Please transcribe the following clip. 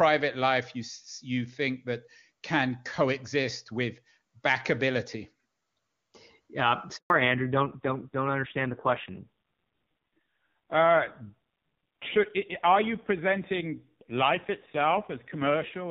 private life you you think that can coexist with backability? Yeah, sorry, Andrew. Don't don't don't understand the question. Uh, should are you presenting life itself as commercial,